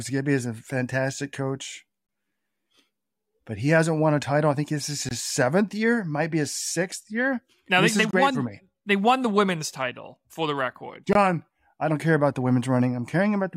Gibby is a fantastic coach, but he hasn't won a title. I think this is his seventh year, might be his sixth year. Now this they, is they great won, for me. They won the women's title for the record. John, I don't care about the women's running. I'm caring about the